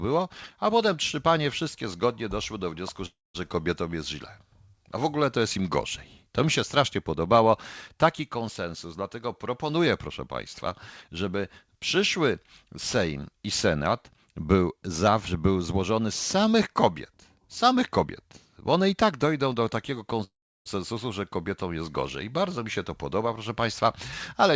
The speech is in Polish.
było, a potem trzy panie wszystkie zgodnie doszły do wniosku, że kobietom jest źle. A w ogóle to jest im gorzej. To mi się strasznie podobało. Taki konsensus, dlatego proponuję, proszę Państwa, żeby przyszły Sejm i Senat był zawsze był złożony z samych kobiet. Samych kobiet bo one i tak dojdą do takiego konsensusu, że kobietom jest gorzej. bardzo mi się to podoba, proszę Państwa, ale